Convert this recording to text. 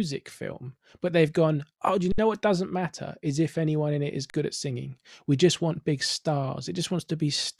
film, but they've gone, oh, do you know what doesn't matter is if anyone in it is good at singing. We just want big stars. It just wants to be